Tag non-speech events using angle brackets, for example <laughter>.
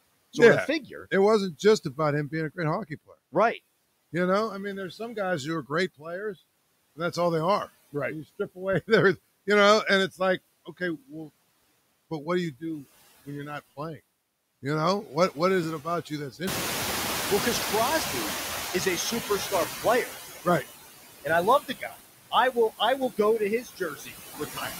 sort yeah. of figure. It wasn't just about him being a great hockey player. Right. You know, I mean, there's some guys who are great players, and that's all they are. Right. And you strip away <laughs> their, you know, and it's like, okay, well, but what do you do when you're not playing? You know, what what is it about you that's interesting? Well, because Crosby is a superstar player. Right. And I love the guy. I will I will go to his jersey retirement